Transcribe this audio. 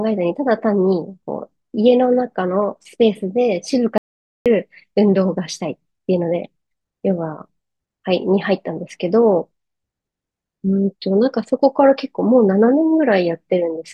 えずに、ただ単に、こう、家の中のスペースで静かる運動がしたいっていうので、ヨガ、はい、に入ったんですけど、うんと、なんかそこから結構もう7年ぐらいやってるんです